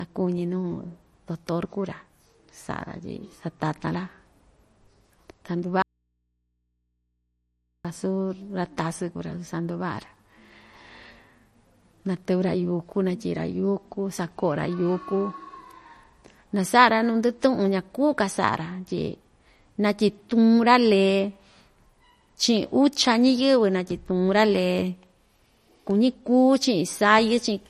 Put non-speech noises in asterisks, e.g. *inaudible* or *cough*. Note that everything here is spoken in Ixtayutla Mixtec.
kuu‑ñi nuu doctor kuu‑ra sa'a‑ra tyi satatan‑ra ta nduva'a vasu ra‑tasɨɨ kuu‑ra su sanduva'a‑ra natɨvɨ‑ra yúku natyi'i‑ra yúku sako'o‑ra yúku *noise* nasa'a‑ra nuu ndɨ'ɨ tu'un ña‑kuu‑ka sa'a‑ra tyi ñatyi'i tuun‑ra lee chi'in ucha ñiyɨvɨ natyi'i tuun‑ra lee kuñi kuú chi'in sayɨ chi'in